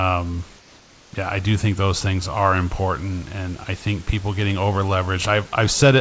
um, yeah, I do think those things are important, and I think people getting over leveraged. I've I've said it.